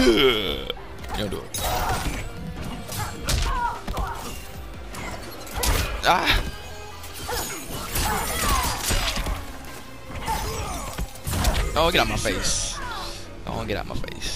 Don't do it. Ah! Oh, get out my face. Don't get out of my